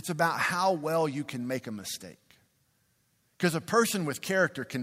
it's about how well you can make a mistake. Because a person with character can